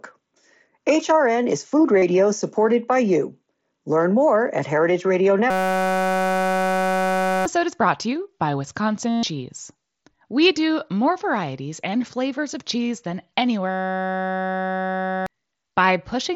HRN is food radio supported by you. Learn more at heritageradionetwork.org. episode is brought to you by Wisconsin Cheese. We do more varieties and flavors of cheese than anywhere By pushing